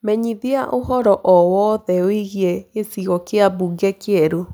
menyithiaũhoro o wothe wigie gicigo kia bũnge kieru